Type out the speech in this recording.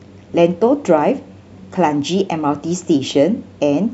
Lentor Drive Kranji M R T Station and